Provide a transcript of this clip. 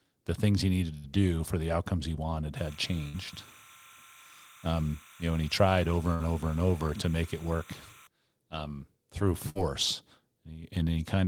the things he needed to do for the outcomes he wanted had changed. Um, you know, and he tried over and over and over to make it work. Um, through force. And he kind